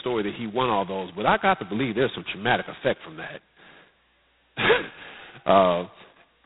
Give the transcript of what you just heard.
story that he won all those, but I got to believe there's some traumatic effect from that. uh,